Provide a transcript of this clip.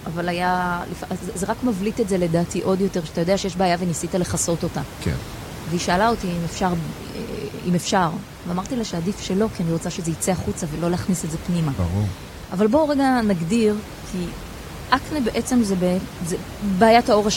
אבל היה... זה, רק מבליט את זה לדעתי עוד יותר, שאתה יודע שיש בעיה וניסית לכסות אותה. כן. והיא שאלה אותי אם אפשר, אם אפשר, ואמרתי לה שעדיף שלא, כי אני רוצה שזה יצא החוצה ולא להכניס את זה פנימה. ברור. אבל בואו רגע נגדיר, כי אקנה בעצם זה, ב... זה בעיית האור